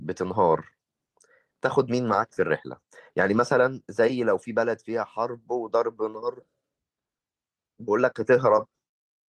بتنهار تاخد مين معاك في الرحله يعني مثلا زي لو في بلد فيها حرب وضرب نار بيقول لك هتهرب